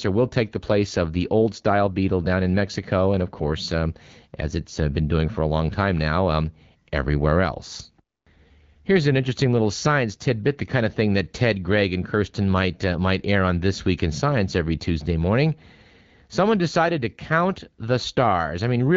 or will take the place of the old style Beetle down in Mexico, and of course, um, as it's uh, been doing for a long time now, um, everywhere else. Here's an interesting little science tidbit, the kind of thing that Ted, Greg, and Kirsten might uh, might air on this week in science every Tuesday morning someone decided to count the stars. I mean,